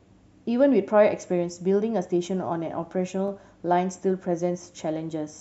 even with prior experience building a station on an operational line still presents challenges